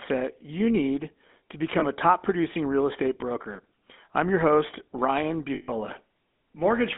mindset you need to become a top producing real estate broker. I'm your host, Ryan Bucola. Mortgage